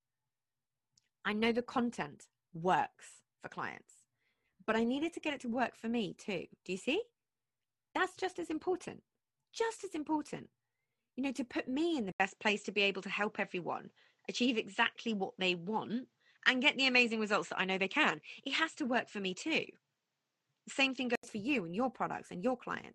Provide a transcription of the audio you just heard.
I know the content works for clients, but I needed to get it to work for me too. Do you see? That's just as important just as important, you know, to put me in the best place to be able to help everyone achieve exactly what they want and get the amazing results that I know they can. It has to work for me too. The same thing goes for you and your products and your clients.